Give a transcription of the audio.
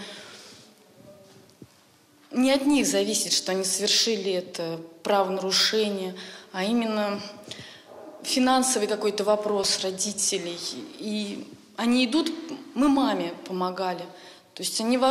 не от них зависит, что они совершили это правонарушение, а именно финансовый какой-то вопрос родителей. И они идут, мы маме помогали. То есть они